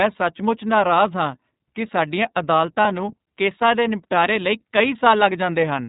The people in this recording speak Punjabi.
ਮੈਂ ਸੱਚਮੁੱਚ ਨਾਰਾਜ਼ ਹਾਂ ਕਿ ਸਾਡੀਆਂ ਅਦਾਲਤਾਂ ਨੂੰ ਕੇਸਾਂ ਦੇ ਨਿਪਟਾਰੇ ਲਈ ਕਈ ਸਾਲ ਲੱਗ ਜਾਂਦੇ ਹਨ।